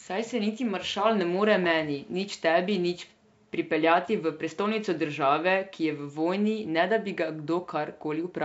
Saj se niti maršal ne more meni nič tebi nič pripeljati v prestolnico države, ki je v vojni, ne da bi ga kdo karkoli